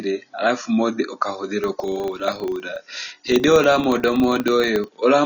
arabu mũthĩ ũkahũthĩrwo kũhũra hũra. Hĩndĩ ĩyo ũramondamondwo-ĩ,